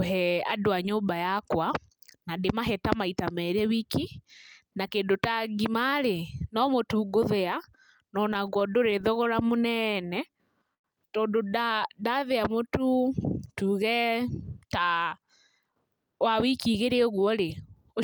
kũhe andũ a nyũmba yakwa na ndĩmahe ta maita merĩ wiki. Na kĩndũ ta ngima rĩ, no mũtu ngũthĩa na onaguo ndũrĩ thogora mũnene. Tondũ nda ndathĩa mũtu tuuge ta wa wiki igĩrĩ ũguo rĩ,